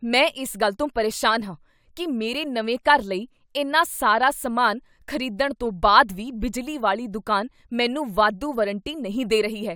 ਮੈਂ ਇਸ ਗੱਲ ਤੋਂ ਪਰੇਸ਼ਾਨ ਹਾਂ ਕੀ ਮੇਰੇ ਨਵੇਂ ਘਰ ਲਈ ਇੰਨਾ ਸਾਰਾ ਸਮਾਨ ਖ਼ਰੀਦਣ ਤੋਂ ਬਾਅਦ ਵੀ ਬਿਜਲੀ ਵਾਲੀ ਦੁਕਾਨ ਮੈਨੂੰ ਵਾਧੂ ਵਾਰੰਟੀ ਨਹੀਂ ਦੇ ਰਹੀ ਹੈ।